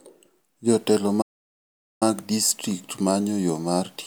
Jotelo mag distrikt manyo yo mar